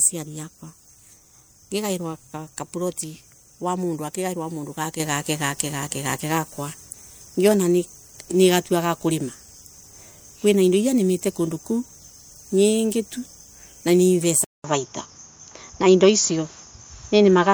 aciari akwa ngigairwa kaploti wa mundu gake gake gakwa ngiona nigatu kaa kulima indo nyingi kuo n ani ivesaga vaita na indo icio nini maga